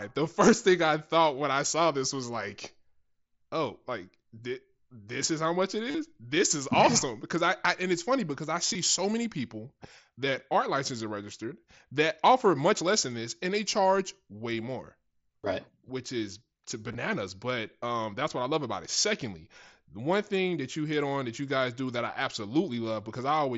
The first thing I thought when I saw this was like oh, like th- this is how much it is. This is awesome because I, I, and it's funny because I see so many people that are licensed and registered that offer much less than this and they charge way more. Right. Which is to bananas, but um that's what I love about it. Secondly, the one thing that you hit on that you guys do that I absolutely love because I always